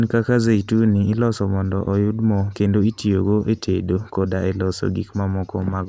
kaka zeituni iloso mondo oyud mo kendo itiyogo e tedo koda e loso gik mamoko mag